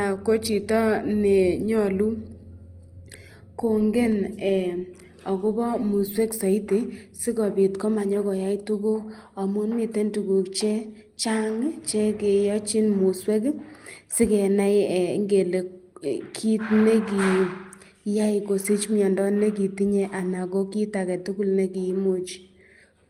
ko chito nenyalu kongen akobo muswek saiti ,sikobit komanyokoyai tukuk amun miten tukuk chechang chekeachin muswek, sikenai kit nekiyae kosich mnyando nekitinye anan ko kit ake tukul nekimuch